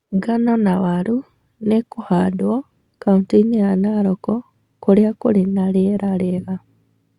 Ng'ano na waru nĩ kũhandwo kauntĩ-inĩ ya Narok kũrĩa kũrĩ na rĩera rĩega.